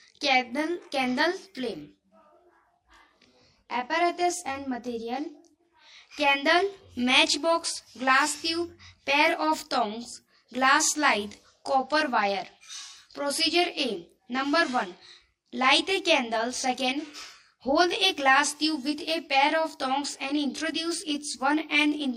candle flame. Apparatus and material: candle, matchbox, glass tube, pair of tongs, glass slide copper wire procedure A number one light a candle second hold a glass tube with a pair of tongs and introduce its one end in